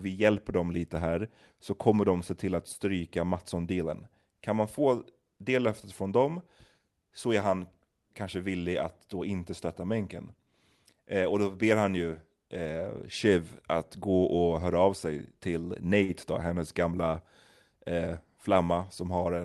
vi hjälper dem lite här så kommer de se till att stryka Mattsson-dealen. Kan man få det löftet från dem så är han kanske villig att då inte stötta Mänken. Eh, och då ber han ju eh, Shiv att gå och höra av sig till Nate, då, hennes gamla eh, flamma som har